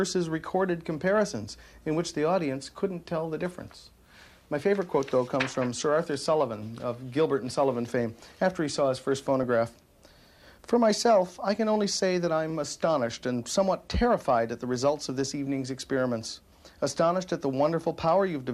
versus recorded comparisons in which the audience couldn't tell the difference. My favorite quote, though, comes from Sir Arthur Sullivan of Gilbert and Sullivan fame after he saw his first phonograph. For myself, I can only say that I'm astonished and somewhat terrified at the results of this evening's experiments. Astonished at the wonderful power you've